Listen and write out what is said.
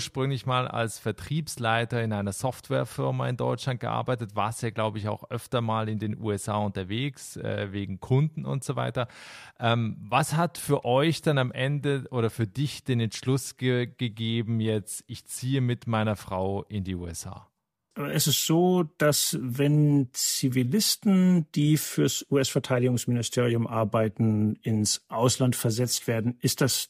ursprünglich mal als Vertriebsleiter in einer Softwarefirma in Deutschland gearbeitet, warst ja, glaube ich, auch öfter mal in den USA unterwegs, äh, wegen Kunden und so weiter. Ähm, was hat für euch dann am Ende oder für dich den Entschluss ge gegeben, jetzt, ich ziehe mit meiner Frau in die USA? Äh, es ist so, dass wenn Zivilisten, die fürs US-Verteidigungsministerium arbeiten, ins Ausland versetzt werden, ist das